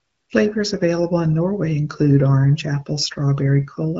Flavors available in Norway include orange, apple, strawberry, cola